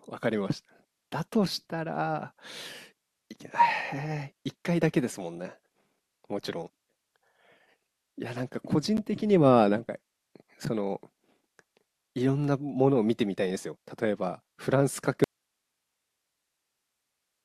わかりました。だとしたら、いけへえ一回だけですもんね。もちろん。いや、なんか個人的には、なんか、その、いろんなものを見てみたいんですよ。例えば、フランス革